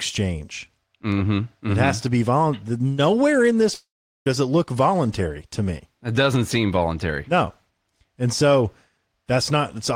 exchange. Mm-hmm, mm-hmm. It has to be voluntary. Nowhere in this does it look voluntary to me. It doesn't seem voluntary. No, and so that's not. It's